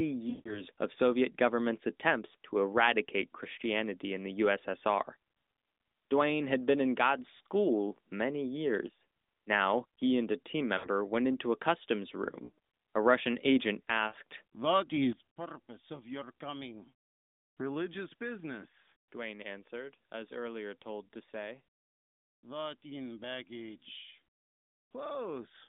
years of Soviet government's attempts to eradicate Christianity in the USSR. Dwayne had been in God's school many years. Now, he and a team member went into a customs room a Russian agent asked, What is purpose of your coming? Religious business, Dwayne answered, as earlier told to say. What in baggage? Clothes,